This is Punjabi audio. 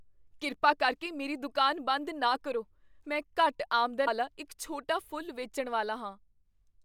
ਕਿਰਪਾ ਕਰਕੇ ਮੇਰੀ ਦੁਕਾਨ ਬੰਦ ਨਾ ਕਰੋ। ਮੈਂ ਘੱਟ ਆਮਦਨ ਵਾਲਾ ਇੱਕ ਛੋਟਾ ਫੁੱਲ ਵੇਚਣ ਵਾਲਾ ਹਾਂ।